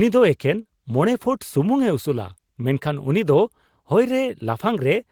ᱫᱚ ᱮᱠᱮᱱ ᱕ ᱯᱷᱩᱴ ᱥᱩᱢᱩᱝᱼᱮ ᱩᱥᱩᱞᱼᱟ ᱾ ᱢᱮᱱᱠᱷᱟᱱ ᱩᱱᱤ ᱫᱚ ᱦᱚᱭᱨᱮ ᱞᱟᱯᱷᱟᱝᱨᱮ